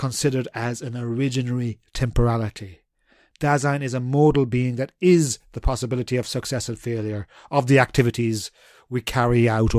considered as an originary temporality. Dasein is a modal being that is the possibility of success and failure of the activities we carry out